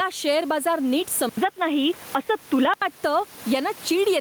share बाजार नीट समजत नाही असं तुला वाटतं यानं चीड